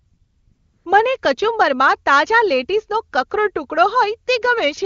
મને કચુંબરમાં તાજા લેટીસનો કકરો ટુકડો હોય તે ગમે